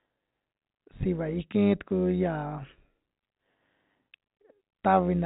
siva iki tuku ya tavinari